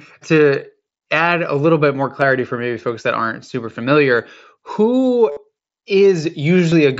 to add a little bit more clarity for maybe folks that aren't super familiar, who is usually a